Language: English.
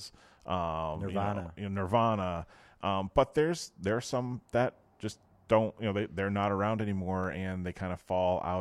um, Nirvana, you know, you know, Nirvana. Um, but there's there are some that just don't, you know, they they're not around anymore, and they kind of fall out